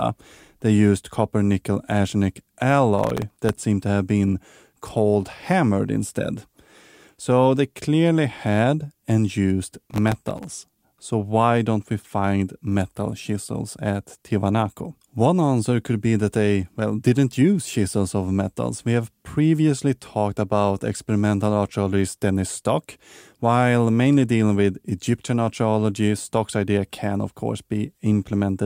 they used copper nickel arsenic alloy that seemed to have been cold hammered instead. So they clearly had and used metals. So why don't we find metal chisels at Tiwanaku? One answer could be that they, well, didn't use chisels of metals. We have previously talked about experimental archaeologist Denys Stock. While mainly dealing with Egyptian archaeology, Stock's idea can, of course, be implemented